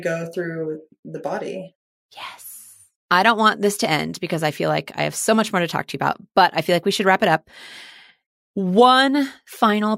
go through the body. Yes. I don't want this to end because I feel like I have so much more to talk to you about, but I feel like we should wrap it up. One final